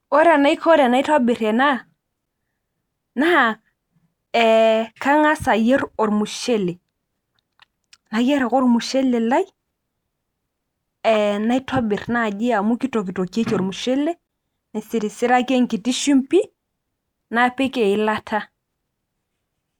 Ore enaiko tenaitobir ena, naa, kang'as ayier ormushele. Nayier ake ormushele lai, naitobir naji amu kitokitokieki ormushele, nisirisiraki enkiti shimbi, napik eilata.